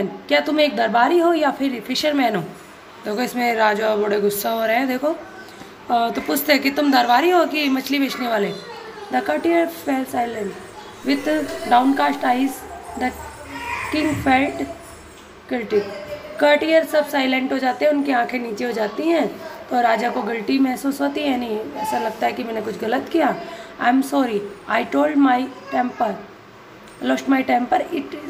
क्या तुम एक दरबारी हो या फिर फिशरमैन हो देखो इसमें राजा बड़े गुस्सा हो रहे हैं देखो आ, तो पूछते हैं कि तुम दरबारी हो कि मछली बेचने वाले the courtier fell silent with downcast eyes the king felt critic courtier सब साइलेंट हो जाते हैं उनकी आंखें नीचे हो जाती हैं तो राजा को गिल्टी महसूस होती है नहीं ऐसा लगता है कि मैंने कुछ गलत किया I am sorry I told my temper lost my temper it